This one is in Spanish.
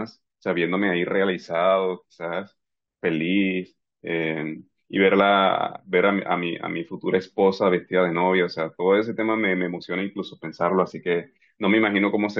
o sea, viéndome ahí realizado, quizás feliz, eh, y verla, ver a, mi, a mi a mi futura esposa vestida de novia, o sea, todo ese tema me, me emociona incluso pensarlo, así que no me imagino cómo se